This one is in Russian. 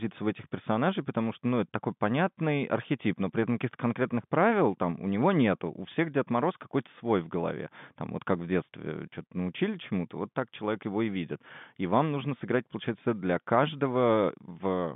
в этих персонажей, потому что, ну, это такой понятный архетип, но при этом каких-то конкретных правил там у него нету. У всех Дед Мороз какой-то свой в голове. Там вот как в детстве что-то научили чему-то, вот так человек его и видит. И вам нужно сыграть, получается, для каждого в